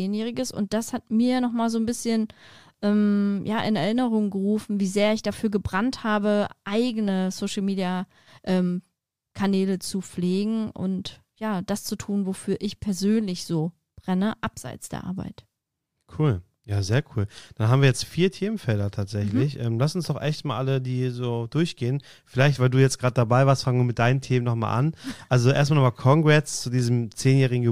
Zehnjähriges und das hat mir nochmal so ein bisschen ähm, ja, in Erinnerung gerufen, wie sehr ich dafür gebrannt habe, eigene Social Media ähm, Kanäle zu pflegen und ja, das zu tun, wofür ich persönlich so brenne, abseits der Arbeit. Cool. Ja, sehr cool. Dann haben wir jetzt vier Themenfelder tatsächlich. Mhm. Ähm, lass uns doch echt mal alle die so durchgehen. Vielleicht, weil du jetzt gerade dabei warst, fangen wir mit deinen Themen nochmal an. Also erstmal nochmal Congrats zu diesem zehnjährigen